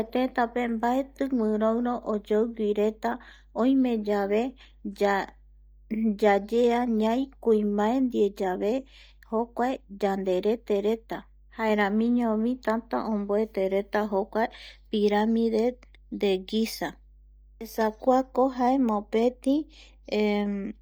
tetape mbaeti guiroiro oyoiguireta oime yave yayea ñai kuimbae ndie yave yanderetereta jaeramiñovi tanta omboetereta jokuae piramide de ghisa esa kuako jae mopeti